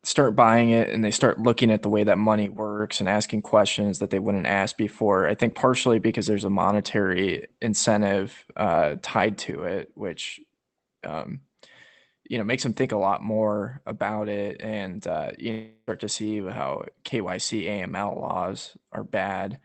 start buying it and they start looking at the way that money works and asking questions that they wouldn't ask before. I think partially because there's a monetary incentive uh, tied to it, which um, you know makes them think a lot more about it, and uh, you start to see how KYC AML laws are bad.